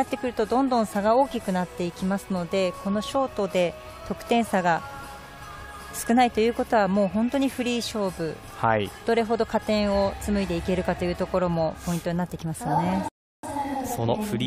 ってくるとどんどん差が大きくなっていきますのでこのショートで得点差が少ないということはもう本当にフリー勝負、はい、どれほど加点を紡いでいけるかというところもポイントになってきますよねそのフリ